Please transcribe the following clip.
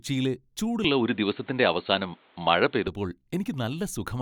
തിരുച്ചിയിലെ ചൂടുള്ള ഒരു ദിവസത്തിന്റെ അവസാനം മഴ പെയ്തപ്പോൾ എനിക്ക് നല്ല സുഖമായി.